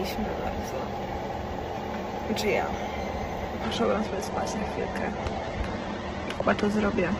bardzo. Czy znaczy ja? Poszłabym sobie spać na chwilkę. Chyba to zrobię.